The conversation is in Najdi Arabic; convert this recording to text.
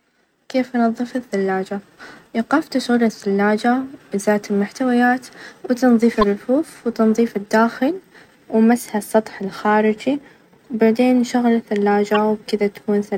خطوات تغيير إطار السيارة، أول شي تغيير السيارة نحتاج أدوات رافعة ،مفتاح العجل ،إطار احتياطي، ومثلث الأمان عشان سلامتنا، بعدين نبدأ بالخطوات كيف نفكك العجلات ،رفع